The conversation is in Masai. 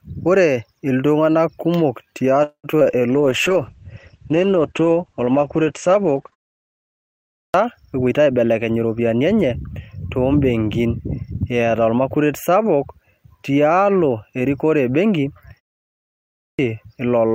Ore iltunganak kumok tiatua eleosho nenoto ormakuret sapuk epoito aibeleny iropiyiani enye toombenkin , eata ormakuret sapuk tialo erikore ebenki isulaki lolo